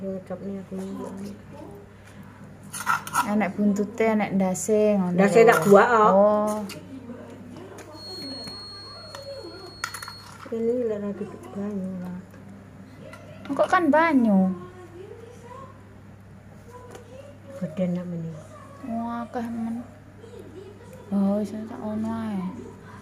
ini ngecap nih aku ngecap nih. enak buntutnya enak daseng daseng enak gua oh ini lek nanti banyu lah kok kan banyu gede nak wah akeh men oh bisa tak ono